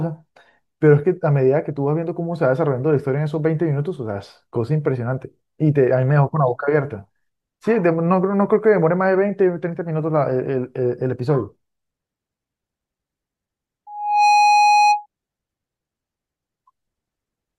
cosa. Pero es que a medida que tú vas viendo cómo se va desarrollando la historia en esos 20 minutos, o sea, es cosa impresionante. Y te, a mí me dejó con la boca abierta. Sí, de- no, no creo- no creo que demore más de 20 30 minutos la- el, el- el- el episodio.